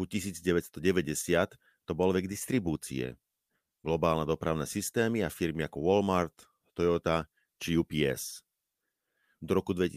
1990 to bol vek distribúcie. Globálne dopravné systémy a firmy ako Walmart, Toyota či UPS. Do roku